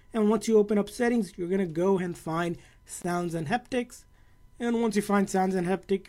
And once you open up settings, you're going to go and find sounds and haptics. And once you find sounds and haptic,